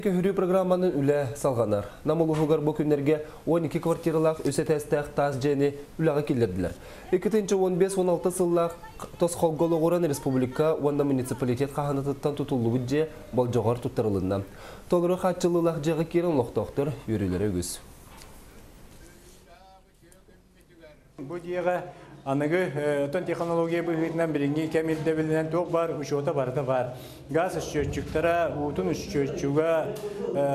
көхірі программанын үлі салғанар. Намылы ғығар бұл 12 квартиралақ өсетәстәқ таз және үліға келдірділер. 2-15-16 сыллақ Тосқолголы ғоран республика, онда муниципалитет қағанатыттан тұтылы бүдже бол жоғар тұттырылында. Толыры қатчылылақ жағы керін лоқтоқтыр үйрілері өз. Бұл Аныгы э, тон технология бүхетнен биринги кемилде билинен тоқ бар, ота барда бар. Газ счетчиктара, утун счетчуга,